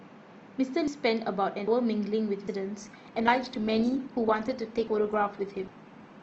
Mister spent about an hour mingling with residents and obliged many who wanted to take photograph with him